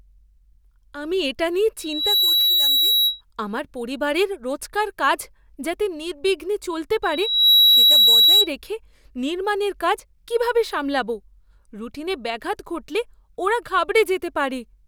আমি এটা নিয়ে চিন্তা করছিলাম যে আমার পরিবারের রোজকার কাজ যাতে নির্বিঘ্নে চলতে পারে সেটা বজায় রেখে নির্মাণের কাজ কীভাবে সামলাব। রুটিনে ব্যাঘাত ঘটলে ওরা ঘাবড়ে যেতে পারে।